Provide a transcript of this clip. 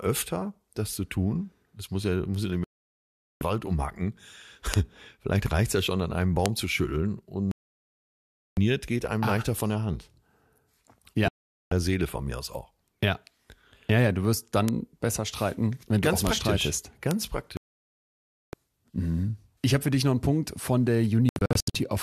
öfter, das zu tun. Das muss ja, muss ja Wald umhacken. Vielleicht reicht es ja schon, an einem Baum zu schütteln. Und trainiert, geht einem Ach. leichter von der Hand. Ja. der Seele von mir aus auch. Ja. Ja, ja, du wirst dann besser streiten, wenn Ganz du auch mal praktisch. streitest. Ganz praktisch, Mhm. Ich habe für dich noch einen Punkt von der University of